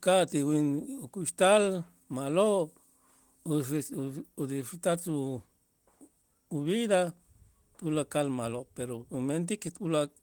ti win ukuxtal ma'lo' o disfrutar su uvida tulakal ma'lo', pero umentik tula